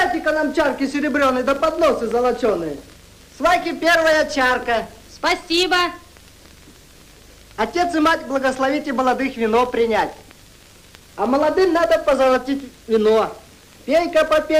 волосы золоченые. Сваки первая чарка. Спасибо. Отец и мать, благословите молодых вино принять. А молодым надо позолотить вино. Пейка, попейка,